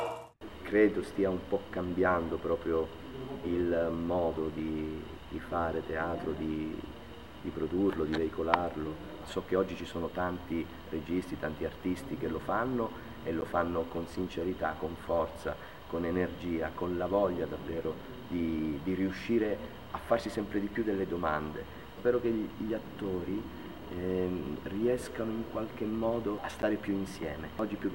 credo stia un po' cambiando proprio il modo di, di fare teatro, di, di produrlo, di veicolarlo. So che oggi ci sono tanti registi, tanti artisti che lo fanno e lo fanno con sincerità, con forza, con energia, con la voglia davvero di, di riuscire a farsi sempre di più delle domande. Spero che gli attori eh, riescano in qualche modo a stare più insieme, oggi più che